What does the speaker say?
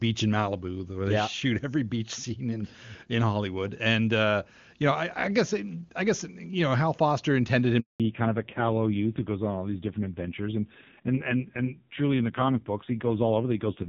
beach in Malibu where they yeah. shoot every beach scene in in Hollywood. And uh, you know, I, I guess it, I guess you know Hal Foster intended him be kind of a callow youth who goes on all these different adventures, and and and and truly in the comic books, he goes all over. He goes to the